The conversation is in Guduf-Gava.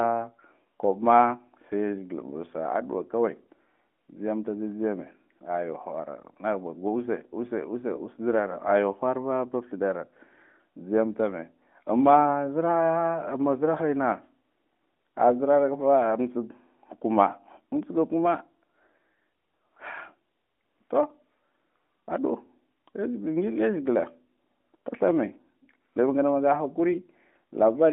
koɓ ma se yizgila mɓos a'a kawai jhiyem da da jhgeme ayo whara naba use, use, use us zirara ago who roba babthidara jhigem tame umma zira umma zirah ena ah zirara fa ah umtssa kuma umtsiga kuma ha ah ta aɗu yazgil ngig yazgila tathme lablana mara hakuri labari